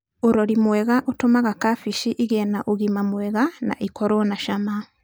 ũrori mwega ũtũmaga kabeci ĩgĩe na ũgima mwega na ĩkorwo na cama.